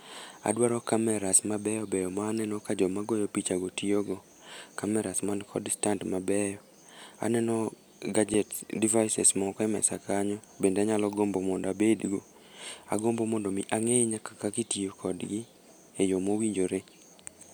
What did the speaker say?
Adwaro cameras mabeyo beyo ma aneno ka joma goyo pichago tiyogo. Cameras mani kod stand mabeyo. Aneno gadgets, devices moko e mesa kanyo bende anyalo gombo mondo abedgo. Agombo mondo mi, angé nyaka kaka itiyo kodgi e yo mowinjore.